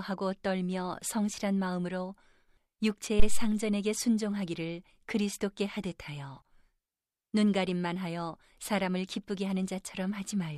떨며 성실한 마음으로 육체의 상전에게 순종하기를 그리스도께 하듯하여 눈가림만 하여 사람을 기쁘게 하는 자처럼 하지